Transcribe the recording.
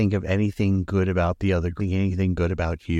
of anything good about the other think anything good about